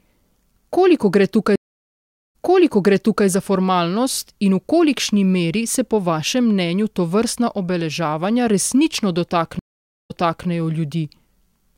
Koliko gre tukaj za formalnost in v kolikšni meri se po vašem mnenju tovrstna obeleževanja resnično dotaknejo ljudi?